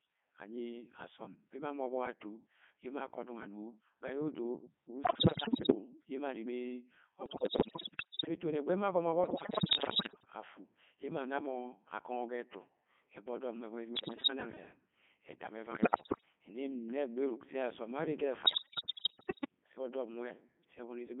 anyi asọm bẹ emo ama ọbọk ato. bẹ akọ dọng anugo. Ga yẹ odo wa uso ọdọm emo yẹ emo areme o̱bo̱k o̱dọm nwẹ pout etoni e̱gbẹghẹ ye emo a gomo ọbọk odom nang afu, emo ana mọ ẹkongọ ga ẹtu. Ẹba ọdọm nwe ebọni izɨm nwẹ eda nanga nang etama ẹvagẹvag. Nnẹ gberuk sẹ asọm arve ga ẹfa sẹ ọdọm nwe̱ ẹbọni izɨm